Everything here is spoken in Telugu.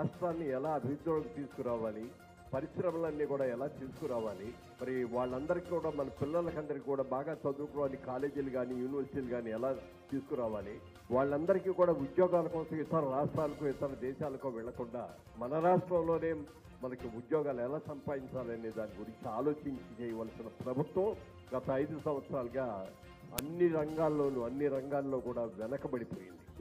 రాష్ట్రాన్ని ఎలా అభివృద్ధిలోకి తీసుకురావాలి పరిశ్రమలన్నీ కూడా ఎలా తీసుకురావాలి మరి వాళ్ళందరికీ కూడా మన పిల్లలకందరికీ కూడా బాగా చదువుకోవాలి కాలేజీలు కానీ యూనివర్సిటీలు కానీ ఎలా తీసుకురావాలి వాళ్ళందరికీ కూడా ఉద్యోగాల కోసం ఇతర రాష్ట్రాలకు ఇతర దేశాలకు వెళ్లకుండా మన రాష్ట్రంలోనే మనకి ఉద్యోగాలు ఎలా సంపాదించాలనే దాని గురించి ఆలోచించి చేయవలసిన ప్రభుత్వం గత ఐదు సంవత్సరాలుగా అన్ని రంగాల్లోనూ అన్ని రంగాల్లో కూడా వెనకబడిపోయింది